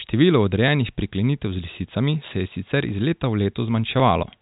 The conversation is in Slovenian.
Število odrejenih priklenitev z lisicami se je sicer iz leta v leto zmanjševalo.